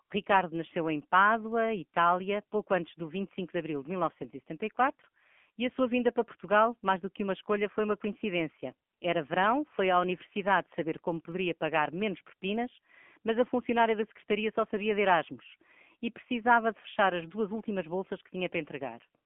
O Ricardo nasceu em Pádua, Itália, pouco antes do 25 de abril de 1974, e a sua vinda para Portugal, mais do que uma escolha, foi uma coincidência. Era verão, foi à universidade saber como poderia pagar menos propinas, mas a funcionária da secretaria só sabia de Erasmus e precisava de fechar as duas últimas bolsas que tinha para entregar.